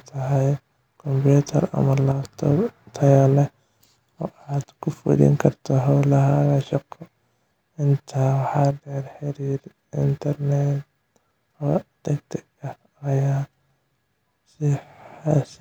tahay kombuyuutar ama laptop tayo leh oo aad ku fulin karto hawlahaaga shaqo. Intaa waxaa dheer, xiriir internet oo degdeg ah iyo